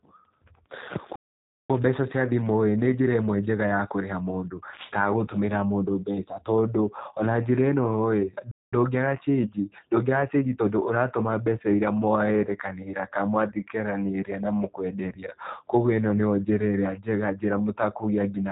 Kũguo mbeca cia thimũ ĩĩ nĩ njĩra ĩmwe njega ya kũrĩha mũndũ kana gũtũmĩra mũndũ mbeca. Tondũ ona njĩra ĩno ĩĩ, ndũngĩaga change ndũngĩaga cĩnji tondũ ũratũma mbeca irĩa mwarĩkanĩra kana mwatigananĩra na mũkwenderia. Kũguo ĩno nĩyo njíĩra ĩrĩa njega njĩra ĩrĩa nginya mũtakũgia nginya